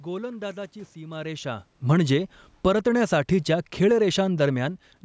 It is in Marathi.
गोलंदाजाची सीमारेषा, म्हणजे परतण्यासाठीच्या खेळरेषांदरम्यान